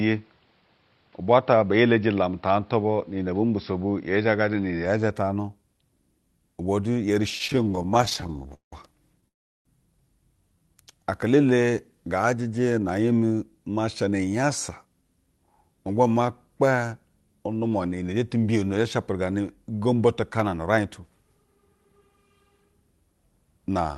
biye ubwa kaa bo mbisona a hansa biye ubwa ata bee yeleji ulama tahagnu tu bu ni iyi ne obu mbiso bu yee zhagajɛ nu yee zhe tahajnu ubwa du yeri sheyingo masha bwa. Aka elele nga jeje noanya mi, ima ashana iyi unyasa ma gba maa me kpe n-ndumwa oni iyi ne zhe ti mbiyana na shape regane ugombo te kaana nu urai j tu na